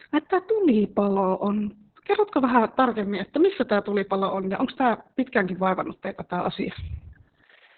Että tulipalo on kerrotko vähän tarkemmin, että missä tämä tulipalo on ja onko tämä pitkäänkin vaivannut teitä tämä asia?